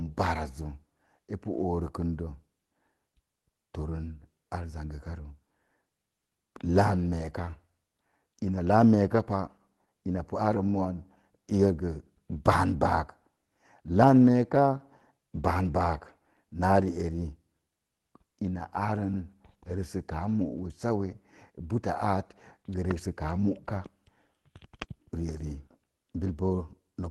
barrə zə e pa orakundə, torum addu'a rə laán meeka ina lá mee ka pa ban baak lan mee ka ban baak naa ri eri ina arən resəka mu'ka wessa wé butta aat rek muka bil na